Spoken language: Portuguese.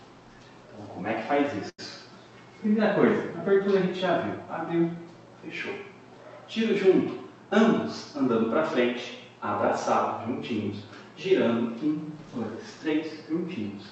Então, como é que faz isso? Primeira coisa, a abertura a gente já viu. Abriu, fechou. Tiro junto, ambos andando para frente, abraçados, juntinhos, girando, um, dois, três, juntinhos.